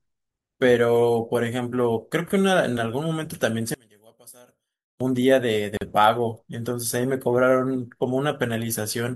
Pero, por ejemplo, creo que una- en algún momento también se me llegó a pasar un día de, de pago. Entonces ahí me cobraron como una penalización.